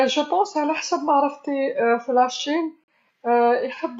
أعتقد على حساب معرفتي في الصين